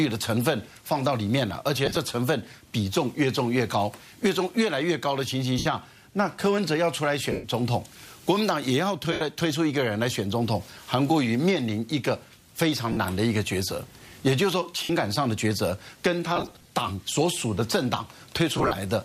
的成分放到里面了，而且这成分比重越重越高，越重越来越高的情形下。那柯文哲要出来选总统，国民党也要推了推出一个人来选总统，韩国瑜面临一个非常难的一个抉择，也就是说情感上的抉择，跟他党所属的政党推出来的